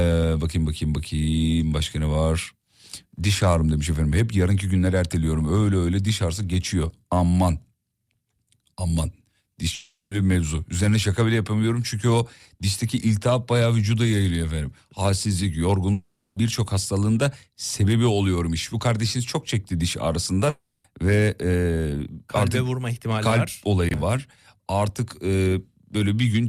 bakayım bakayım bakayım başka ne var? Diş ağrım demiş efendim. Hep yarınki günleri erteliyorum. Öyle öyle diş ağrısı geçiyor. Aman. Aman. Diş bir mevzu. Üzerine şaka bile yapamıyorum çünkü o dişteki iltihap bayağı vücuda yayılıyor efendim. Halsizlik, yorgunluk birçok hastalığında sebebi oluyorum iş. Bu kardeşiniz çok çekti diş ağrısından ve e, kalbe vurma ihtimali kalp var. olayı var. Artık e, böyle bir gün